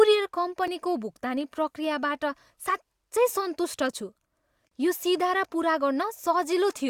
Courier कम्पनीको भुक्तानी प्रक्रियाबाट साँच्चै सन्तुष्ट छु। यो सिधा र पुरा गर्न सजिलो थियो।